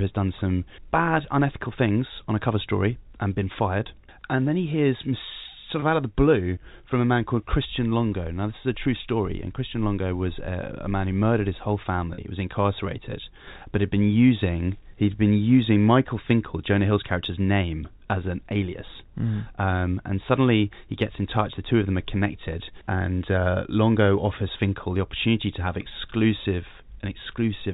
has done some bad, unethical things on a cover story and been fired. And then he hears, sort of out of the blue, from a man called Christian Longo. Now, this is a true story, and Christian Longo was a, a man who murdered his whole family, He was incarcerated, but had been using he'd been using Michael Finkel, Jonah Hill's character's name, as an alias. Mm. Um, and suddenly he gets in touch, the two of them are connected, and uh, Longo offers Finkel the opportunity to have exclusive an exclusive